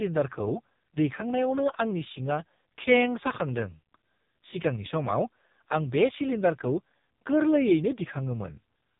सिलिन्डारखौ दैखांनायावनो आंनि सिंआ खें साखांदों, सिगांनि समाव आं बे सिलिन्डारखौ गोरलैयैनो दिखाङोमोन।